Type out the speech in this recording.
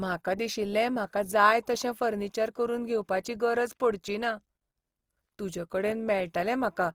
म्हाका दिशिल्लें म्हाका जाय तशें फर्निचर करून घेवपाची गरज पडचिना. तुजेकडेन मेळटलें म्हाका